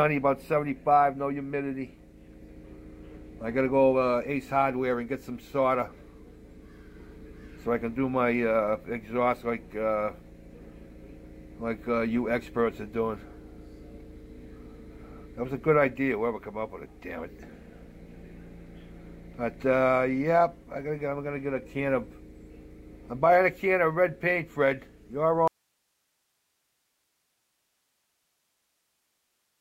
about 75, no humidity. I gotta go uh, Ace Hardware and get some solder so I can do my uh, exhaust like uh, like uh, you experts are doing. That was a good idea, whoever come up with it, damn it. But uh, yep, I gotta get, I'm gonna get a can of. I'm buying a can of red paint, Fred. Your